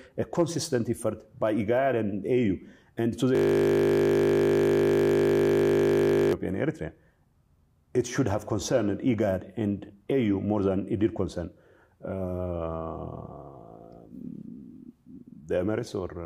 a consistent effort by IGAD and AU. And to the Ethiopia and Eritrea, it should have concerned IGAD and AU more than it did concern uh, the Emirates or